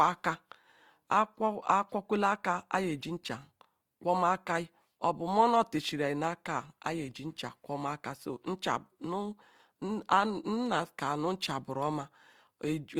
aka akwo kwik kai obu monor terayi neke aye ji ncha no kwo akayi nneka nu ncha buro ma owwu